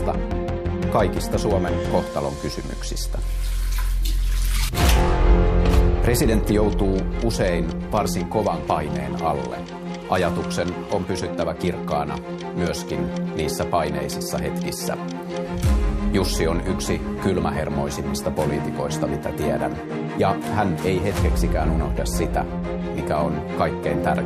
kaikista Suomen kohtalon kysymyksistä. Presidentti joutuu usein varsin kovan paineen alle. Ajatuksen on pysyttävä kirkkaana myöskin niissä paineisissa hetkissä. Jussi on yksi kylmähermoisimmista poliitikoista, mitä tiedän. Ja hän ei hetkeksikään unohda sitä, mikä on kaikkein